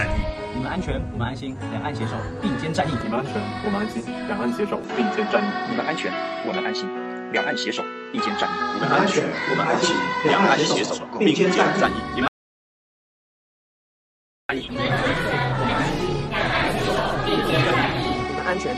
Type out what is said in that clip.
役。你们安全，我们安心。两岸携手并肩战役。你们安全，我们安心。两岸携手并肩战役。你们安全，我们安心。两岸携手并肩战役。你们安全，我们安心。两岸携手并肩战役。你们战役。安全，